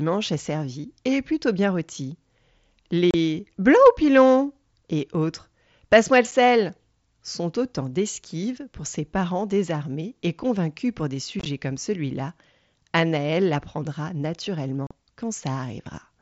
dimanche est servi et est plutôt bien rôti. Les blancs au pilon et autres passe-moi le sel sont autant d'esquives pour ses parents désarmés et convaincus pour des sujets comme celui-là. Anaël l'apprendra naturellement quand ça arrivera.